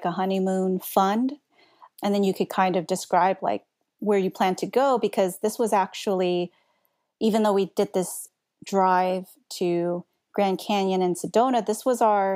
a honeymoon fund. And then you could kind of describe like where you plan to go because this was actually, even though we did this drive to Grand Canyon and Sedona, this was our